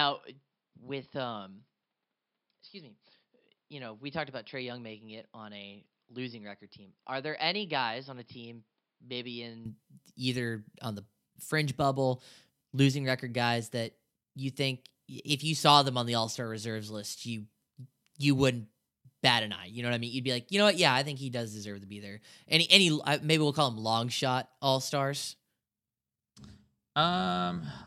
Now with um, excuse me, you know we talked about Trae Young making it on a losing record team. Are there any guys on a team maybe in either on the fringe bubble, losing record guys that you think if you saw them on the All Star reserves list, you you wouldn't bat an eye. You know what I mean? You'd be like, you know what? Yeah, I think he does deserve to be there. Any any maybe we'll call them long shot All Stars. Um,